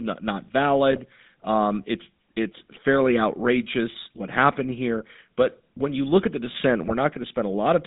not, not valid. Um, it's it's fairly outrageous what happened here. But when you look at the dissent, we're not going to spend a lot of